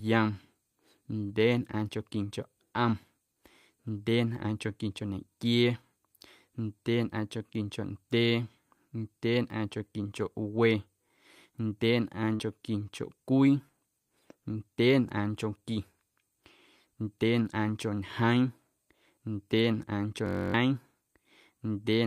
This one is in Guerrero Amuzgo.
yom, ndyeenꞌaaⁿnchonquincho ꞌom, ndyeenꞌaaⁿnchonquincho ñequiee, ndyeenꞌaaⁿnchonquincho ndyee, ndyeenꞌaaⁿnchonquincho we, ndyeenꞌaaⁿnchonquincho cwii, ndyeenꞌaaⁿnchonqui, ndyeenꞌaaⁿncho ñjeeⁿ, ndyeenꞌaaⁿncho ñeeⁿ,